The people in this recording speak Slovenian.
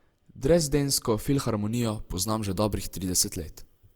Dresdensko filharmonijo poznam že dobrih trideset let.